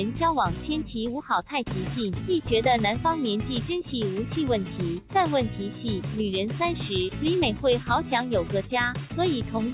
人交往千奇无好太急进，亦觉得男方年纪真系无系问题。但问题系女人三十，李美慧好想有个家，所以同